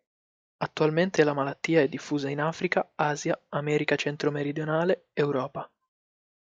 Attualmente la malattia è diffusa in Africa, Asia, America centro-meridionale, Europa.